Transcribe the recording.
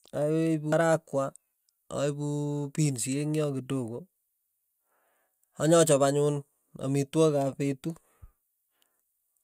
aweipu marakwa, aipu pinsi eng' yo kidogo, anyap anyun amitwogik ap petuu,